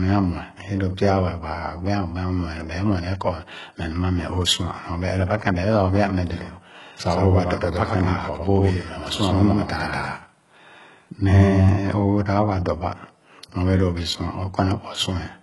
nee a’mue é lō pya wá gbaa gbi ā, gbi’ ā mue lō, bā, mue nee kɔ meh nu’ma meh ōō, sua nɔ bēē kɔ ɛrɛba kēn ɔghe, a’mmeh dō sah ōō ’wa dɔ ba kén maa kɔ, bōō ēē meh o’sua ghe meh o’dāān dāān. Nee oo’ dāp wa dɔ ba, nyorbēē lō ’bēē sua o’kɔ nee kɔ o’sua ē,